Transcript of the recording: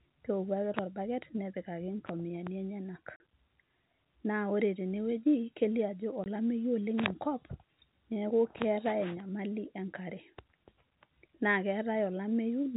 , keoku ake torbaket , nepikaki nkomiyani enyenak . Naa ore tene wueji , kelio ajo olameyu oleng enkop , neeku keetae enyamali enkare , naa keetae olameyu